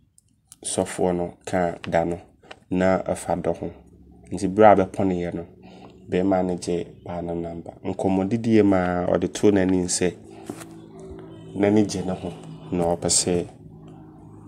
sɔfoɔ no kaa da no. Na ɔfa dɔ ho. Nti berɛ bɛpɔnoyɛ no, beema no gyee baa no number. Nkɔmmɔ didie muaa ɔde too n'anim sɛ, n'ani gye ne ho. Ɔpɛ sɛ